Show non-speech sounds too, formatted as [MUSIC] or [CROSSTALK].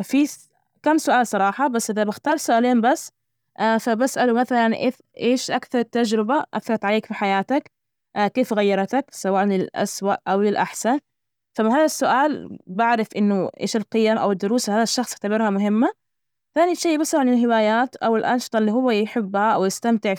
في كم سؤال صراحة بس إذا بختار سؤالين بس، [HESITATION] فبسأله مثلا إيش أكثر تجربة أثرت عليك في حياتك؟ كيف غيرتك سواء للأسوء أو للأحسن؟ فبهذا السؤال بعرف إنه إيش القيم أو الدروس ال هذا الشخص يعتبرها مهمة، ثاني شي، بسأله عن الهوايات أو الأنشطة اللي هو يحبها أويستمتع